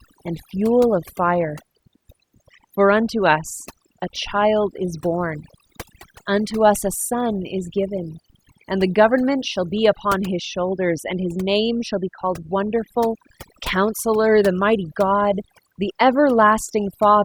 and fuel of fire. For unto us a child is born, unto us a son is given, and the government shall be upon his shoulders, and his name shall be called Wonderful, Counselor, the Mighty God, the Everlasting Father,